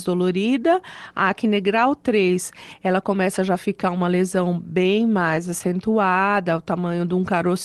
dolorida. A acne grau 3, ela começa já a ficar uma lesão bem mais acentuada, o tamanho de um carocinho